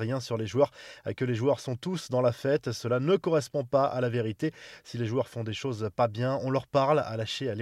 rien sur les joueurs, euh, que les joueurs sont tous dans la fête, cela ne correspond pas à la vérité, si les joueurs font des choses pas bien, on leur parle, à lâcher à